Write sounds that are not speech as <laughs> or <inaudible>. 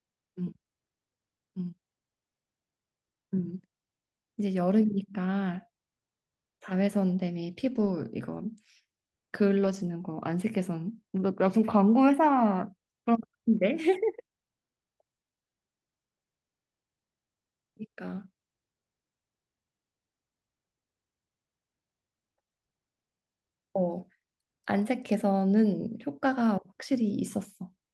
음, 음, 음. 이제 여름이니까 자외선 때문에 피부 이거 그을러지는 거 안색개선 너 무슨 광고 회사 그런 거 같은데? <laughs> 그러니까 어 안색개선은 효과가 확실히 있었어.